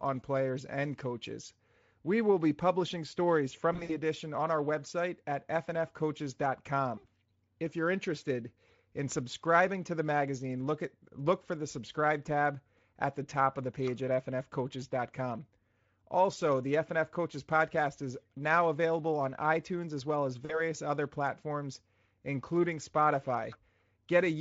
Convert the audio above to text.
on players and coaches. We will be publishing stories from the edition on our website at fnfcoaches.com. If you're interested in subscribing to the magazine, look at look for the subscribe tab at the top of the page at fnfcoaches.com. Also, the FNF Coaches podcast is now available on iTunes as well as various other platforms, including Spotify. Get a